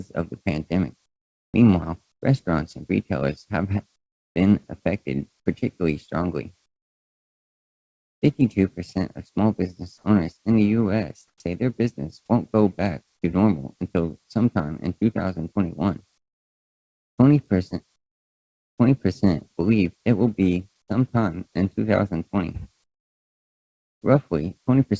of the pandemic. Meanwhile, restaurants and retailers have been affected particularly strongly. 52% of small business owners in the US say their business won't go back to normal until sometime in 2021. 20%, 20% believe it will be sometime in 2020. Roughly 20%